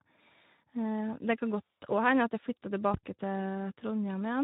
Det kan godt òg hende at jeg flytter tilbake til Trondhjem igjen.